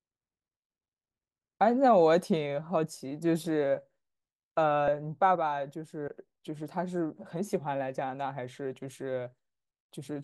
哎，那我挺好奇，就是，呃，你爸爸就是就是他是很喜欢来加拿大，还是就是就是